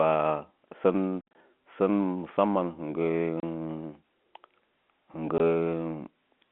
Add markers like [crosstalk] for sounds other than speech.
ba musaman hinggə [hesitation]